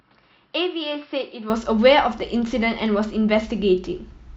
A V A said it was aware of the incident and was investigating